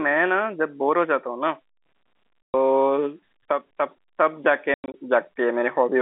मैं ना जब बोर हो जाता हूँ ना तो तब तब तब जाके जागती है मेरी हॉबी